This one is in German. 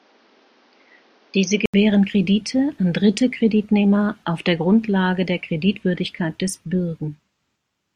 Diese gewähren Kredite an dritte Kreditnehmer auf der Grundlage der Kreditwürdigkeit des Bürgen.